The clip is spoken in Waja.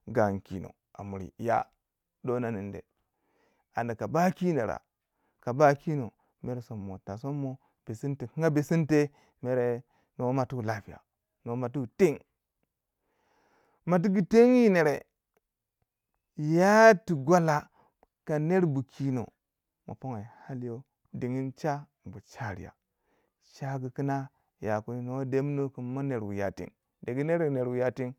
kem gangu kino ya do nu nide anda kuba kino ka kino mer somma ta somma ba sinte kinga ba sinte mere no matuwai no matuwai ten matuguu ten yi nere ya tu gwala lka ner bu kino ma fongu yi din cha bi sharia chagu kina ya kandi no dem nwai kin mo yaten